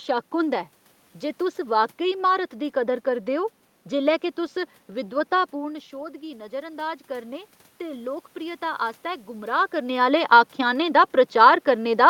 शक्क होंदा ऐ जे तुस वाकई विशेषज्ञता दी कदर करदे ओ जेल्लै के तुस विद्वत्तापूर्ण शोध गी नजरअंदाज करने ते लोकप्रियता आस्तै गुमराह करने आह्‌ले आख्यानें दा प्रचार करने दा